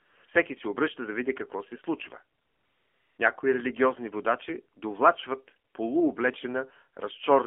всеки се обръща да види какво се случва. Някои религиозни водачи довлачват полуоблечена, разчорлена